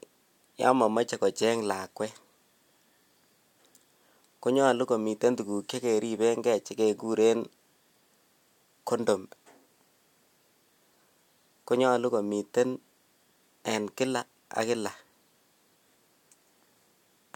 yon momoche kocheng lakweet konyolu komiten tuguk chegeriben gee chegegureen condom ko nyolu komiten en kila ak kila,